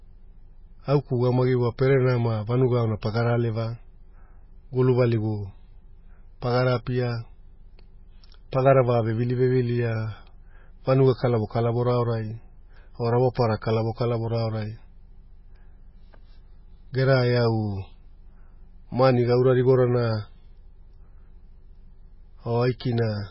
au geku ugamagi wa pere nama vanuga aona pagara aleva guluvaligu pagara apia, pagara vaa vevilia vanuga kalavo kalavo aorai pagara vaa vevilivevilia vanuga kalavo kalavo aorai o rawapara kalavo kalavo aorai. Gera eau maani gaura rigona o aikina